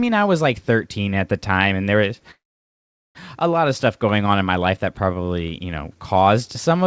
mean, I was like 13 at the time, and there was a lot of stuff going on in my life that probably, you know, caused some